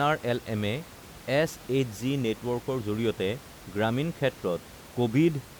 এনআৰএলএমে S H G নেটৱৰ্কৰ জৰিয়তে গ্ৰামীণ ক্ষেত্ৰত কোভিড